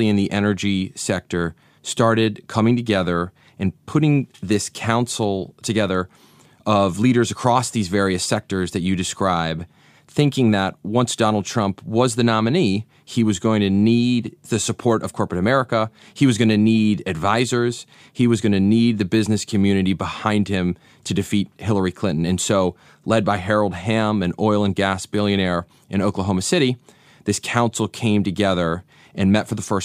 in the energy sector, started coming together and putting this council together of leaders across these various sectors that you describe, thinking that once Donald Trump was the nominee, he was going to need the support of corporate America. He was going to need advisors. He was going to need the business community behind him to defeat Hillary Clinton. And so, led by Harold Hamm, an oil and gas billionaire in Oklahoma City, this council came together and met for the first